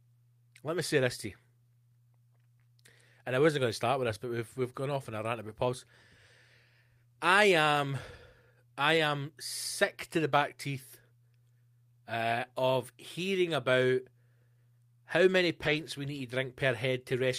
let me say this to you. And I wasn't going to start with this, but we've we've gone off on a rant about Pulse. I am I am sick to the back teeth uh, of hearing about how many pints we need to drink per head to rescue